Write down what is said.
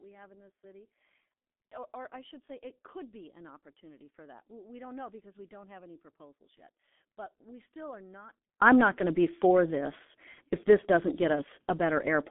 we have in this city. Or, or, I should say, it could be an opportunity for that. We don't know because we don't have any proposals yet. But we still are not, I'm not going to be for this if this doesn't get us a better airport.